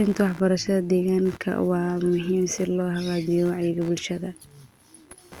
waxbarashada deegaanka waa muhiim si loo hagaajiyo wacyiga bulshada.